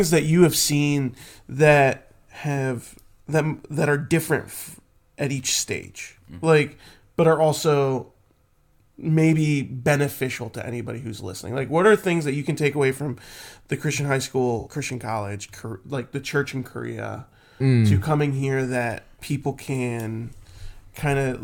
that you have seen that have that that are different f- at each stage, mm-hmm. like but are also maybe beneficial to anybody who's listening? Like, what are things that you can take away from the Christian high school, Christian college, like the church in Korea, mm. to coming here that people can kind of